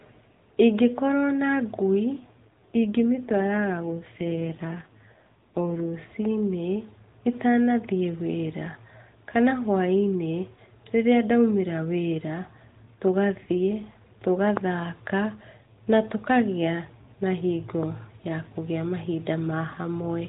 Ĩngĩkorwo na ngui, ingĩmĩtwaraga gũceera o rũciinĩ ,itanathia wĩra, kana hwainĩ rĩrĩa ndamĩra wĩra, tũgathiĩ, tũgathaka na tũkagĩa na ihinda rĩa kũgĩa mahinda hamwe.